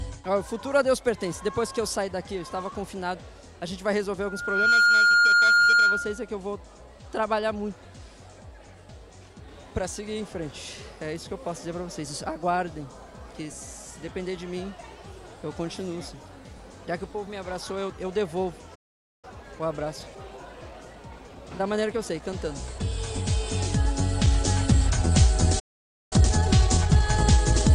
É, o futuro a Deus pertence. Depois que eu sair daqui, eu estava confinado, a gente vai resolver alguns problemas, mas o que eu posso dizer para vocês é que eu vou trabalhar muito para seguir em frente. É isso que eu posso dizer para vocês. Aguardem, que se depender de mim, eu continuo. Sim. Já que o povo me abraçou, eu, eu devolvo o abraço. Da maneira que eu sei, cantando.